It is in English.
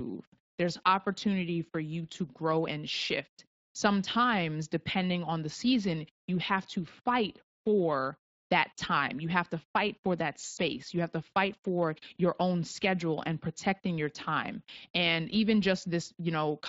there's opportunity for you to grow and shift. Sometimes, depending on the season, you have to fight for that time. You have to fight for that space. You have to fight for your own schedule and protecting your time. And even just this, you know,